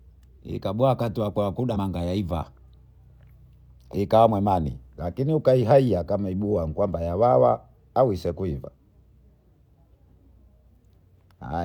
ikabua wakati wakuwakuda manga yaipa kikawa wemani lakini ukayaibuwa kama yawawa ana sekuiva